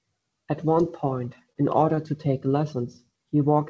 At one point, in order to take lessons, he walked